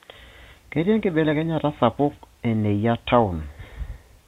Ketiii enkibelekenyata sapuk eneyia taon.